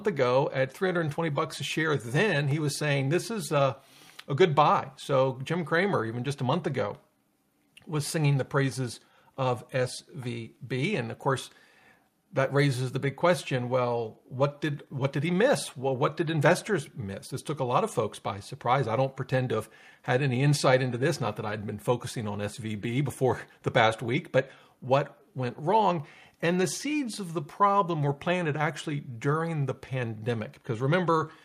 ago at 320 bucks a share. Then he was saying this is a, uh, a good buy. So Jim Cramer, even just a month ago, was singing the praises of SVB. And of course, that raises the big question, well, what did what did he miss? Well, what did investors miss? This took a lot of folks by surprise. I don't pretend to have had any insight into this, not that I'd been focusing on SVB before the past week, but what went wrong? And the seeds of the problem were planted actually during the pandemic. Because remember,